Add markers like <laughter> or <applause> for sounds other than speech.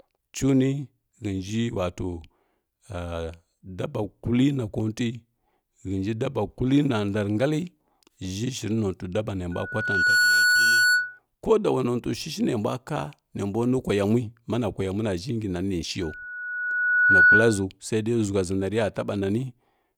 cuni hənyi wato <hesitation> daba kulli na kunty hənji daba kluli na nda ngalli ʒhi shiru nontəghə dabo nə mbwa kwatanta həna cuno koda wanontəghə swi shi nə mbwa ka nə mbw nwi kwa yamwi ma na kwa yamwi na ʒhi ngi nazi nə cigawa na kulla ʒu sai dai ʒəghwaʒaghi na riga taba nany